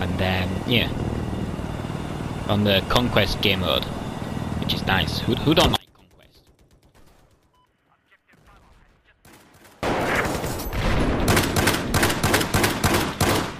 And then, um, yeah. On the Conquest game mode. Which is nice. Who, who don't like Conquest?